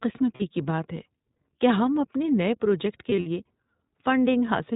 بدقسمتی کی بات ہے کہ ہم اپنے نئے پروجیکٹ کے لیے فنڈنگ حاصل